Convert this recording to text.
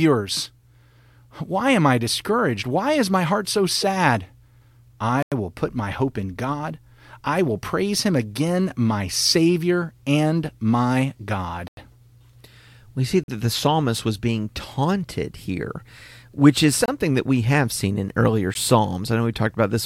yours? Why am I discouraged? Why is my heart so sad? I will put my hope in God I will praise him again, my Savior and my God. We see that the psalmist was being taunted here, which is something that we have seen in earlier psalms. I know we talked about this